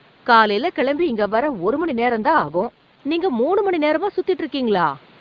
காலைல கிளம்பி இங்க வர ஒரு மணி நேரம் தான் ஆகும், நீங்க மூணு மணி நேரமா சுத்திட்டு இருக்கீங்களா?